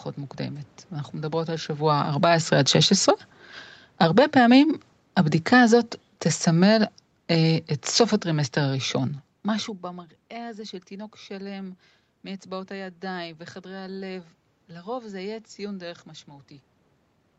מוקדמת. אנחנו מדברות על שבוע 14 עד 16. הרבה פעמים הבדיקה הזאת תסמל אה, את סוף הטרימסטר הראשון. משהו במראה הזה של תינוק שלם, מאצבעות הידיים וחדרי הלב, לרוב זה יהיה ציון דרך משמעותי.